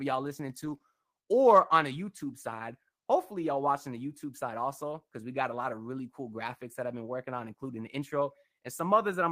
y'all listening to, or on a YouTube side. Hopefully, y'all watching the YouTube side also, because we got a lot of really cool graphics that I've been working on, including the intro and some others that I'm